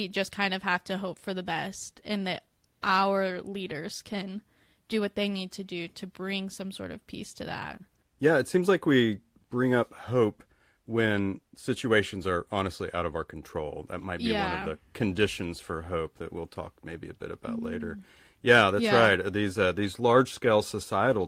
just kind of have to hope for the best and that our leaders can do what they need to do to bring some sort of peace to that. Yeah, it seems like we bring up hope when situations are honestly out of our control. That might be yeah. one of the conditions for hope that we'll talk maybe a bit about mm-hmm. later. Yeah, that's yeah. right. These uh, these large scale societal